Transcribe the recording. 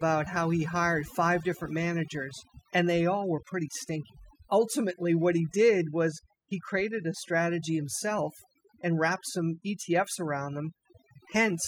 about how he hired five different managers and they all were pretty stinky. Ultimately, what he did was he created a strategy himself and wrapped some ETFs around them. Hence,